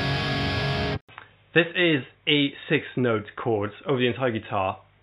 This is a six note chord over the entire guitar